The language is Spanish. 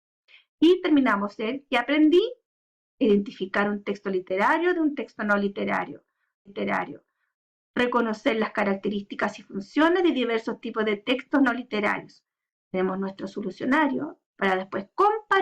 Y terminamos en ¿Qué aprendí? Identificar un texto literario de un texto no literario reconocer las características y funciones de diversos tipos de textos no literarios. Tenemos nuestro solucionario para después comparar,